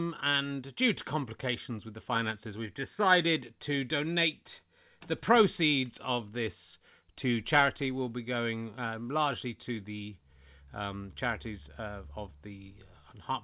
and due to complications with the finances, we've decided to donate the proceeds of this to charity. We'll be going um, largely to the um, charities uh, of the